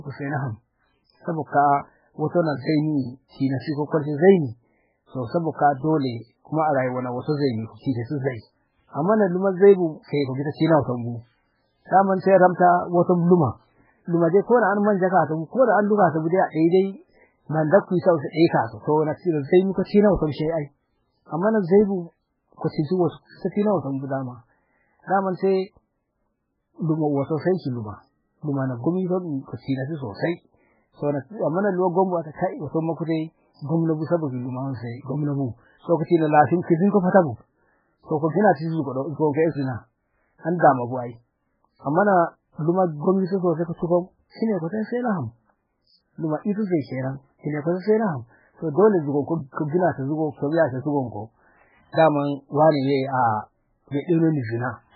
ko sena ham sabo kaa'a wo'oto na zaimi tina si ka kolshe zaini sabo kaa'a luma dai ko na an manja kato bu an lu kato bu ɗoi dai andi manda kani andi kuita kani to rakti to ka tina wo'oto shai ai amma na zai bu ka gita tina wo'oto bu daman tai luma luma wo'oto sai ki luma na luma gomi ton mi ka tina si sosai amma na luma gom bu ka ta kai wo'oton ma kute gomno bu sao ki luma wonse gomno bu to ka tina lashim kizin ko fata bu to ka gina ti zugon ko ɗo zugonko ai zina an dama bu ai amma na luma gomi to ka tuko sosai kine ko sai sena ham dole zugonko ka ginate zugonko to daman wane ye bai ɗononni zina